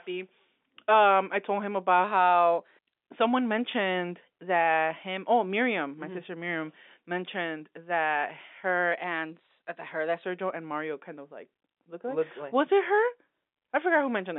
happy. Um, I told him about how someone mentioned that him. Oh, Miriam, my mm-hmm. sister Miriam mentioned that her and uh, her that Sergio and Mario kind of like look like. Look like. Was it her? I forgot who mentioned